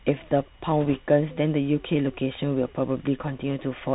if the pound weakens then the U K locations will probably continue to fall